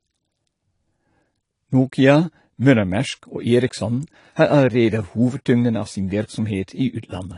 Nokia, Møller-Mærsk og Ericsson har allerede hovedtyngden av sin virksomhet i utlandet.